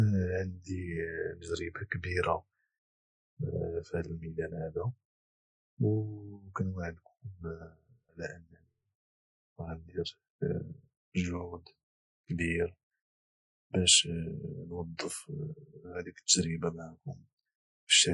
عندي تجربه كبيره في هذا الميدان هذا وكنواعدكم على انني غاندير مجهود كبير باش نوظف هذيك التجربه معكم في